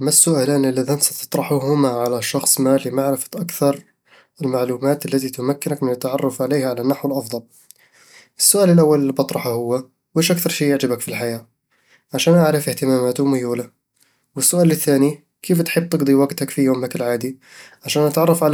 ما السؤالان اللذان ستطرحهما على شخص ما لمعرفة أكثر المعلومات التي تمكِّنك من التعرّف عليه على النحو الأفضل؟ السؤال الأول اللي بطرحه هو: "وش أكثر شي يعجبك في الحياة؟" عشان أعرف اهتماماته وميوله والسؤال الثاني: "كيف تحب تقضي وقتك في يومك العادي؟" عشان أتعرف على